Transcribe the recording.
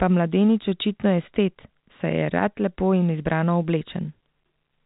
pa mladenič očitno estet, saj je rad lepo in izbrano oblečen.